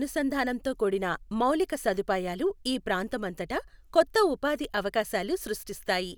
అనుసంధానంతో కూడిన మౌలిక సదుపాయాలు ఈ ప్రాంతమంతటా కొత్త ఉపాధి అవకాశాలు సృష్టిస్తాయి